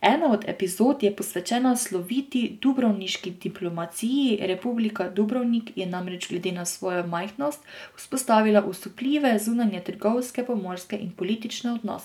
Ena od epizod je posvečena sloviti dubrovniški diplomaciji, republika Dubrovnik je namreč glede na svojo majhnost vzpostavila osupljive zunanje trgovske, pomorske in politične odnose.